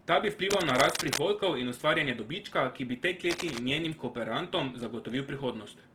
Ta bi vplival na rast prihodkov in ustvarjanje dobička, ki bi tej kleti in njenim kooperantom zagotovil prihodnost.